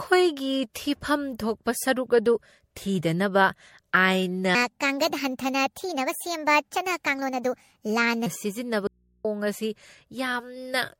ꯃꯈꯣꯏꯒꯤ ꯊꯤꯐꯝ ꯊꯣꯛꯄ ꯁꯔꯨꯛ ꯑꯗꯨ ꯊꯤꯗꯅꯕ ꯑꯥꯏꯟꯅ ꯀꯥꯡꯒꯠ ꯍꯟꯊꯅ ꯊꯤꯅꯕ ꯁꯦꯝꯕ ꯆꯠꯅ ꯀꯥꯡꯂꯣꯟ ꯑꯗꯨ ꯂꯥꯟꯅ ꯁꯤꯖꯤꯟꯅꯕꯒꯤ ꯃꯑꯣꯡ ꯑꯁꯤ ꯌꯥꯝꯅ